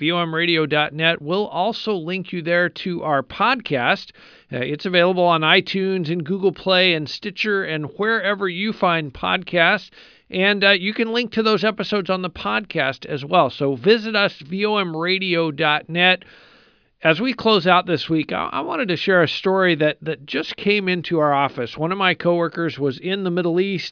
vomradio.net. We'll also link you there to our podcast. Uh, it's available on iTunes and Google Play and Stitcher and wherever you find podcasts. And uh, you can link to those episodes on the podcast as well. So visit us, vomradio.net as we close out this week, I, wanted to share a story that that just came into our office. One of my coworkers was in the Middle East,